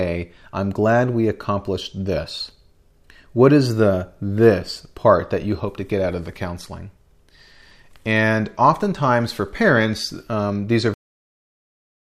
say, I'm glad we accomplished this? What is the this part that you hope to get out of the counseling? And oftentimes for parents, um, these are well